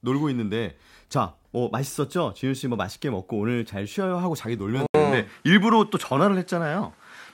놀고 있는데 자, 어 맛있었죠? 지윤 씨뭐 맛있게 먹고 오늘 잘 쉬어요 하고 자기 놀면 어. 되는데 일부러 또 전화를 했잖아요.